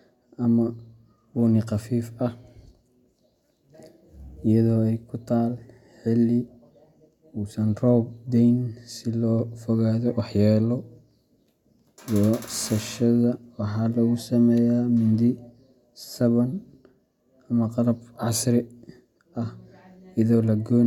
ama bunni khafiif ah, iyadoo ay ku taal xilli uusan roob da’ayn si looga fogaado waxyeello. Goosashada waxa lagu sameeyaa mindi, saban ama qalab casri ah iyadoo la